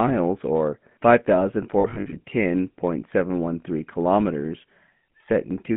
miles, or 5,410.713 kilometers, set in